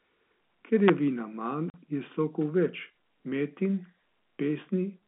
Ker je vina manj, je sokov več, metin, pesni